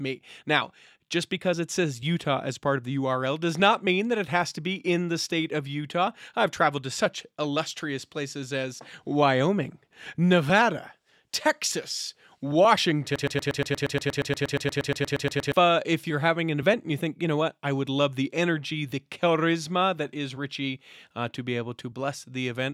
me. Now, just because it says Utah as part of the URL does not mean that it has to be in the state of Utah. I've traveled to such illustrious places as Wyoming, Nevada, Texas, Washington, uh, if you're having an event and you think, you know what, I would love the energy, the charisma that is Richie uh, to be able to bless the event.